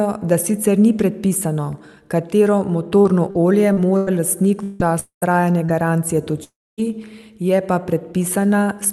da sicer ni predpisano, katero motorno olje mora lastnik v času trajanja garancije je pa predpisana